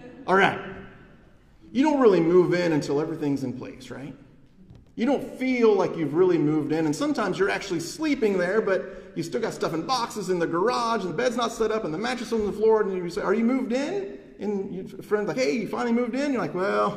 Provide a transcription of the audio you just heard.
All right. You don't really move in until everything's in place, right? You don't feel like you've really moved in, and sometimes you're actually sleeping there, but you still got stuff in boxes in the garage, bed's not set up, and the mattress on the floor, and you say, Are you moved in? and your friend's hey, you finally moved in? You're like, well,